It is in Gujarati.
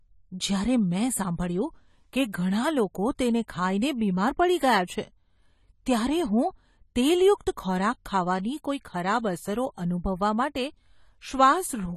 જ્યારે મેં સાંભળ્યું કે ઘણા લોકો તેને ખાઈને બીમાર પડી ગયા છે ત્યારે હું તેલયુક્ત ખોરાક ખાવાની કોઈ ખરાબ અસરો અનુભવવા માટે શ્વાસ